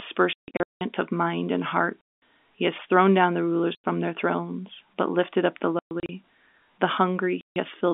dispersed the arrogant of mind and heart. He has thrown down the rulers from their thrones, but lifted up the lowly. The hungry he has filled